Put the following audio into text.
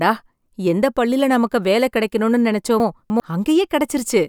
எந்த பள்ளில நமக்கு வேலை கெடைக்கணும்னு நெனச்சமோ, அங்கயே கெடைச்சிருச்சு..